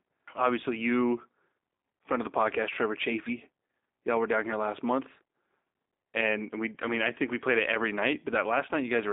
Obviously, you, friend of the podcast, Trevor Chafee, y'all were down here last month, and we I mean I think we played it every night, but that last night you guys were